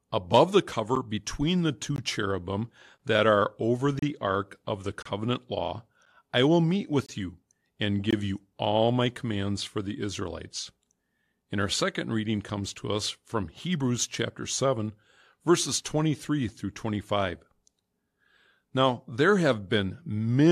above the cover between the two cherubim that are over the ark of the covenant law, I will meet with you and give you all my commands for the Israelites. And our second reading comes to us from Hebrews chapter 7, verses 23 through 25. Now, there have been many